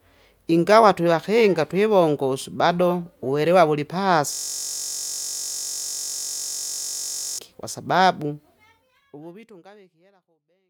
ingawa tulahenga twiwongosu bado uelewa wuli pasi kwasababu uwuvitungaviki hela hu benki